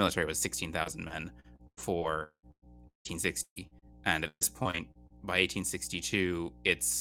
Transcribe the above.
military was sixteen thousand men before eighteen sixty, and at this point, by eighteen sixty two, it's